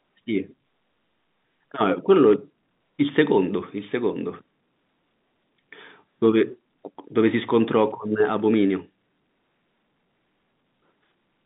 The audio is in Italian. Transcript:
Sì. No, eh, quello, il secondo, il secondo, dove, dove si scontrò con Abominio.